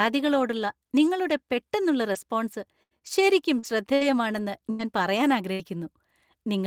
പരാതികളോടുള്ള നിങ്ങളുടെ പെട്ടെന്നുള്ള റെസ്‌പോൺസ് ശരിക്കും ശ്രദ്ധേയമാണെന്ന് ഞാൻ പറയാൻ ആഗ്രഹിക്കുന്നു.